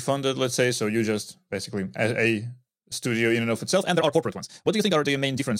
funded, let's say, so you just basically a, a, studio in and of itself, and there are corporate ones. What do you think are the main differences